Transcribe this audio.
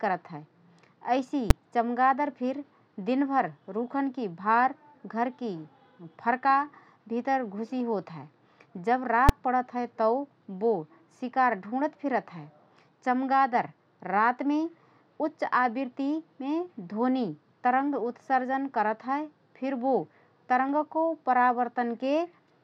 करत हए । ऐसि चमगादर फिर दिनभर रुखनकी भार, घरकी फर्का भितर घुसी सोत हए । जब रात पडत हए तओ बो सिकार ढुँडत फिरत हए । चमगादर रातमे उच्च आवृत्तिमे ध्वनि तरंग उत्सर्जन करत हए फिर बो तरंगको परावर्तनके